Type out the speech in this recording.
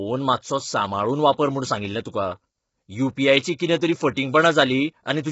Phone मात्सो सांबाळून वापर म्हूण सांगिल्लें तुका. यू.पी.आय. ची कितें तरी फटींगपणां जालीं आनी